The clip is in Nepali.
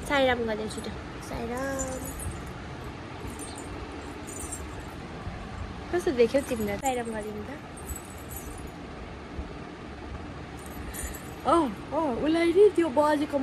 साइराम गरेर छिटो साइराम कस्तो देख्यौ तिमीलाई साइराम गरिदिनु त अँ oh, अँ oh, उसलाई नि त्यो बजेको